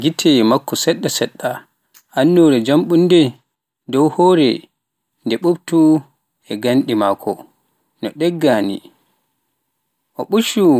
gite makko seeɗa seeɗa, annoore jalbunde dow hoore ndee e ɓuuɓtoo e ngaandi makko no dagger nii. O ɓuuccii,